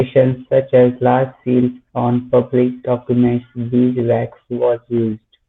situations, such as large seals on public documents, beeswax was used.